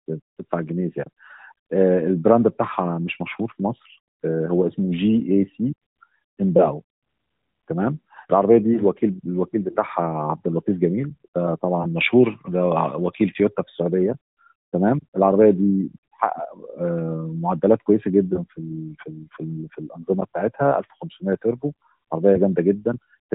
هتدفع جنيه يعني آه، البراند بتاعها مش مشهور في مصر آه، هو اسمه جي اي سي امباو تمام العربيه دي الوكيل الوكيل بتاعها عبد اللطيف جميل ده طبعا مشهور ده وكيل تويوتا في السعوديه تمام العربيه دي بتحقق آه، معدلات كويسه جدا في ال في ال في, ال في الانظمه بتاعتها 1500 تربو عربيه جامده جدا